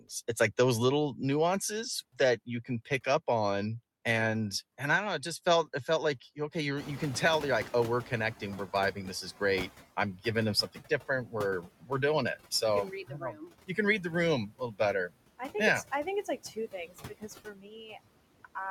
It's like those little nuances that you can pick up on and and I don't know, it just felt it felt like okay, you you can tell you're like, oh, we're connecting, we're vibing, this is great. I'm giving them something different. We're we're doing it. So you can read the room. Know, you can read the room a little better. I think yeah. it's I think it's like two things because for me,